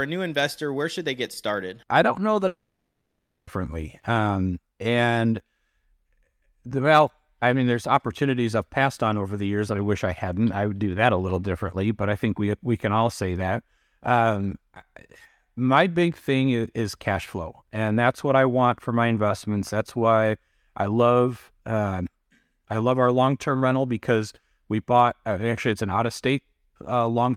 a new investor, where should they get started? I don't know that differently. Um, and the, well, I mean, there's opportunities I've passed on over the years that I wish I hadn't. I would do that a little differently, but I think we we can all say that. Um, my big thing is, is, cash flow, and that's what I want for my investments. That's why I love uh, I love our long term rental because we bought uh, actually it's an out of state uh, long